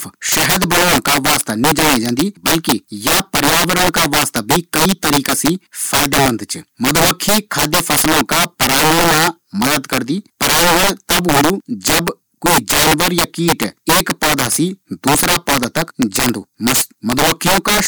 शहद बणोंण का वास्ता नी जाणे जांदी बल्कि या पर्यावरण का वास्ता बजी कई तरीका सी फायेदामंद च, मधुमखी खाद्य फसलों का पराँगण मा भी अपनी भूमिका निभोंदी। पराँगण तब होन्दु ज़ब क्वी कीट एक पौधा सी दूसरा तक जांदु।